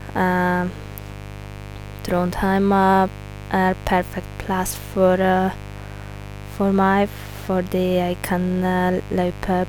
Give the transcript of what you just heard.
Trondheim er perfekt plass for for meg, fordi jeg kan l løpe